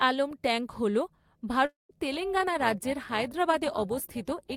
Alam tank হল ভারতের তেলেঙ্গানা রাজ্যের হায়দরাবাদে অবস্থিত একটি